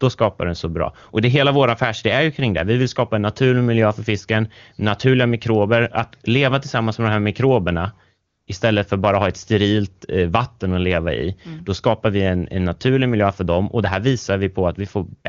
då skapar den så bra. Och det Hela vår affärsidé är ju kring det. Vi vill skapa en naturlig miljö för fisken, naturliga mikrober. Att leva tillsammans med de här mikroberna, istället för bara ha ett sterilt eh, vatten att leva i, mm. då skapar vi en, en, naturlig miljö för dem och det här visar vi på att vi får